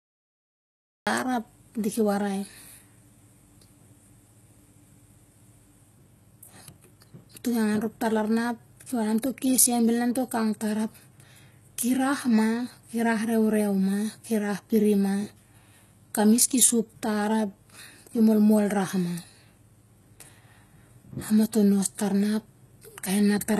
tar ap diki warai ap mato ki angan rop tar larna ap diki warai amtoh kes sen bel inap amto gang tar, ap ki rah ma, ki rah reureu ma, ki rah pirim ma. Kamis ki sup tar ap ki molmol rah ma. ap matonos tar na ap kai nanat tarai